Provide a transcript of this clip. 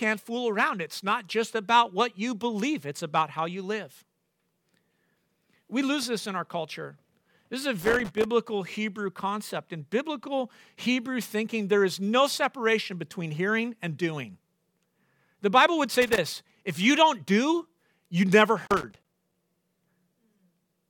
can't fool around. It's not just about what you believe, it's about how you live. We lose this in our culture. This is a very biblical Hebrew concept. In biblical Hebrew thinking, there is no separation between hearing and doing. The Bible would say this if you don't do, you never heard.